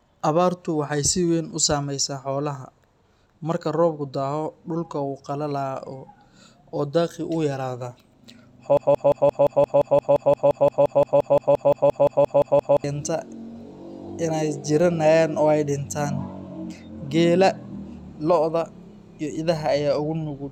Abaartu waxay si weyn u saameysaa xoolaha. Marka roobku daaho, dhulka wuu qalalaa oo daaqii wuu yaraadaa. Xooluhu keenta in ay jirranayaan oo ay dhintaan. Geela, lo’da, iyo idaha ayaa ugu nugul